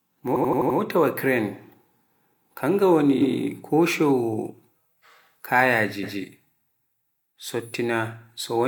mottawa krane, kannga wone koshoowo nga kayaaji, sottina so